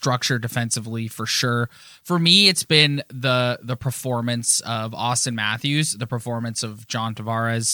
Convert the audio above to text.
structure defensively for sure. For me, it's been the the performance of Auston Matthews, the performance of John Tavares.